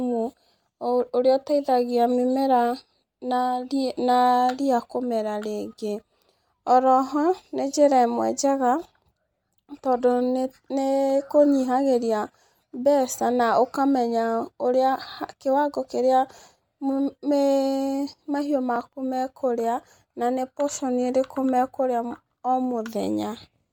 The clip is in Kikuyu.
thumu ũrĩa ũteithagia mĩmera na riia kũmera rĩngĩ. Oro ho, nĩ njĩra ĩmwe njega tondũ nĩ ĩkũnyihagĩria mbeca na ũkamenya ũrĩa kĩwango kĩrĩa mahiũ maku mekũrĩa, na nĩ potion ĩrĩkũ mekũrĩa o muthenya.